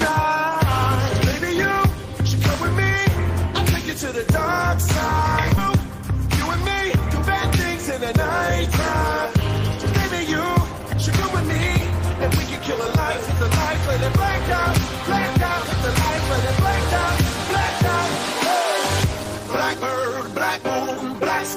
tonight.